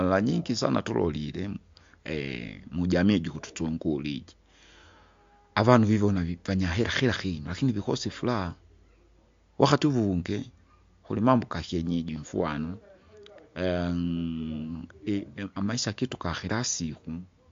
maranyingi sana tulolilemu. mujamii ijukututsungula iji, avanu vivona vifanya hera kira kinu, lakini vikosa ifuraha, wakati uvungie kulimambo gakyenyeji umfwano i- i- amaisha kitu kakilasiku,